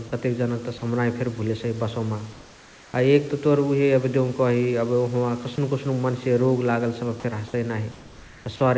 कतेक जनक त समनावा फेरी भुलेसही बसवमा । अ एक त तोर उहे एबे देउकही एबे ओहवा कस्नुक कस्नुक मन्से रोग लागल फेरी हसइ नाही । हसे सरे